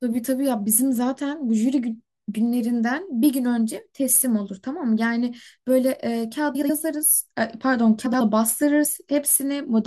Tabii tabii ya bizim zaten bu jüri gü- günlerinden bir gün önce teslim olur tamam mı? Yani böyle e, kağıda yazarız e, pardon kağıda bastırırız hepsini